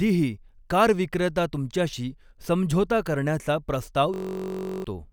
कधीही, कार विक्रेता तुमच्याशी समझोता करण्याचा प्रस्ताव शकतो.